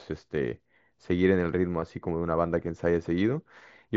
este, seguir en el ritmo así como de una banda que ensaya seguido. Y